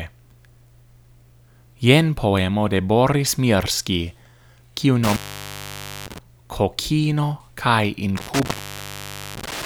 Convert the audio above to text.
yen poemo de Boris Mirski qui uno cocchino kai